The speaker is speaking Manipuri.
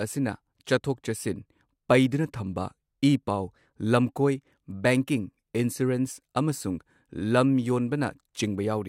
ꯑꯁꯤꯅ ꯆꯠꯊꯣꯛ ꯆꯠꯁꯤꯟ, ꯄꯩꯗꯨꯅ ꯊꯝꯕ, ꯏ ꯄꯥꯎ, ꯂꯝꯀꯣꯏ, ꯕꯦꯡꯀꯤꯡ, ꯏꯟꯁꯨꯔꯦꯟꯁ, ꯑꯃꯁꯨꯡ ꯂꯝ ꯌꯣꯟꯕꯅ ꯆꯤꯡꯕ ꯌꯥꯎꯔꯤ꯫